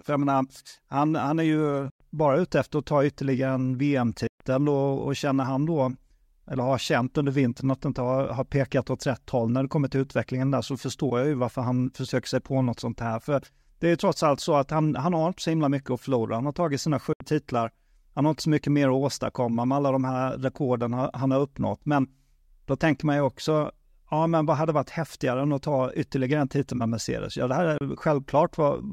för jag menar, han, han är ju bara ute efter att ta ytterligare en VM-titel och, och känner han då eller har känt under vintern att det inte har, har pekat åt rätt håll när det kommer till utvecklingen där så förstår jag ju varför han försöker sig på något sånt här. För det är ju trots allt så att han, han har inte så himla mycket att förlora. Han har tagit sina sju titlar. Han har inte så mycket mer att åstadkomma med alla de här rekorden han har uppnått. Men då tänker man ju också, ja men vad hade varit häftigare än att ta ytterligare en titel med Mercedes? Ja, det hade självklart